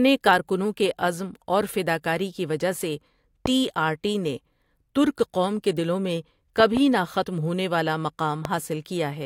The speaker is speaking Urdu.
اپنے کارکنوں کے عزم اور فداکاری کی وجہ سے ٹی آر ٹی نے ترک قوم کے دلوں مین کبھی نہ ختم ہونے والا مقام حاصل کیا ہے